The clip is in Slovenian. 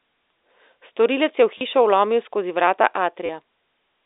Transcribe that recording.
Storilec je v hišo vlomil skozi vrata atrija.